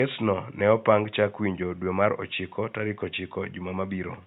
Kesno ne opang chak winjo dwe mar ochiko tarik ochiko juma mabiro